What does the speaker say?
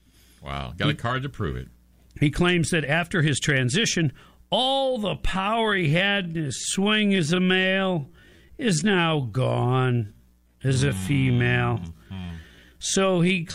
Wow, got he, a card to prove it. He claims that after his transition, all the power he had in his swing as a male is now gone as a female. Mm-hmm. So he